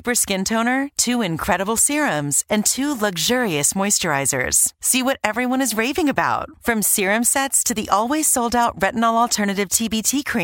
skin toner, two incredible serums, and two luxurious moisturizers. See what everyone is raving about. From serum sets to the always sold out retinol alternative TBT